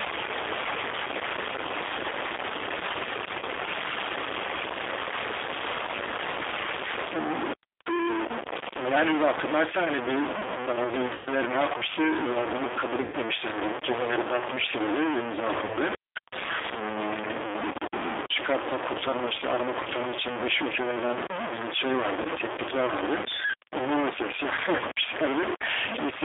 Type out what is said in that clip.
Yani bu hatırlarsan hani bir, bazı ülkeler ne yapmıştı? Yardımı kabul etmemişlerdi. Gemileri batmıştı böyle denizaltıları. Ee, çıkartma, kurtarma işte arama kurtarma için dış ülkelerden e, şey vardı, teklifler vardı. Onur meselesi yapmışlardı. İnsanlar